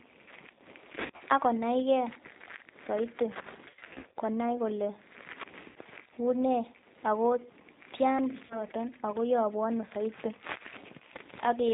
ak konai ge saiti konai kole une ago tian pichoto ago yabu ano saiti ak